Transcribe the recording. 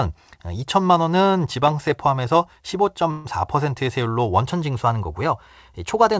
2천만 아, 원은 지방세 포함해서 15.4%의 세율로 원천 징수하는 거고요. 초과된